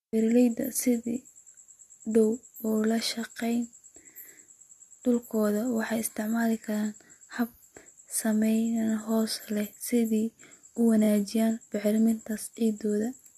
Beeraleyda sida dhow ula shaqeeya dhulkooda waxay isticmaali karaan habab saameyn hoose leh si ay u wanaajiyaan bacrinta ciidda.